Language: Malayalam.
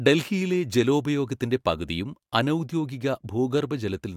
ഡൽഹിയിലെ ജലോപയോഗത്തിൻ്റെ പകുതിയും അനൗദ്യോഗിക ഭൂഗർഭജലത്തിൽ